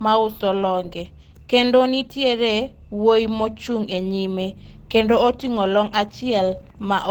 mauso longe. Kendo nitiere wuoyi mochung' e nyime, kendo otingó long' achiel ma